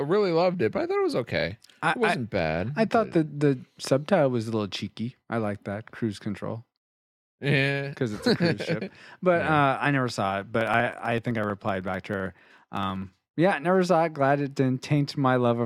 really loved it, but I thought it was okay. I, it wasn't I, bad. I thought the the subtitle was a little cheeky. I like that cruise control. Yeah, because it's a cruise ship. But yeah. uh, I never saw it. But I I think I replied back to her. Um, yeah, never saw it. Glad it didn't taint my love of